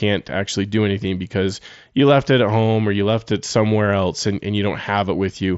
can't actually do anything because you left it at home or you left it somewhere else and, and you don't have it with you